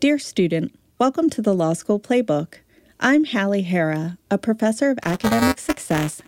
Dear Student, Welcome to the Law School Playbook. I'm Hallie Hara, a professor of academic success